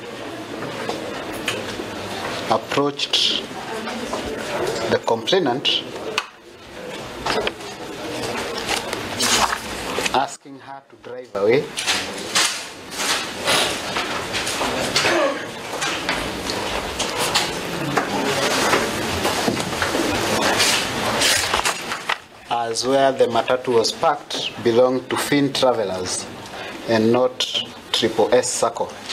approached the complainant asking her to drive away. As where the matatu was parked belonged to Finn travelers and not Triple S Circle.